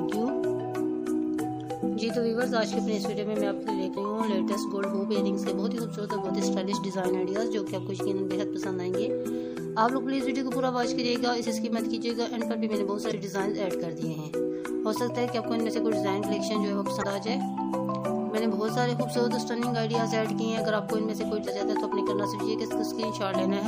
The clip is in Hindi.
थैंक यू जी तो वीवर्स आज के अपने इस वीडियो में मैं आपको लेकर आई हूँ लेटेस्ट गोल्ड होप एयरिंग्स के बहुत ही खूबसूरत और बहुत ही स्टाइलिश डिज़ाइन आइडियाज़ जो कि आपको यकीन बेहद पसंद आएंगे आप लोग प्लीज़ वीडियो को पूरा वॉच कीजिएगा इसे स्किप मत कीजिएगा एंड पर भी मैंने बहुत सारे रिलेटेड डिज़ाइन ऐड कर दिए हैं हो सकता है कि आपको इनमें से कोई डिज़ाइन कलेक्शन जो है वो पसंद आ जाए मैंने बहुत सारे खूबसूरत स्टनिंग आइडियाज़ ऐड किए हैं अगर आपको इनमें से कोई जाता है तो अपने करना सीखिए कि इसका स्क्रीन शॉट लेना है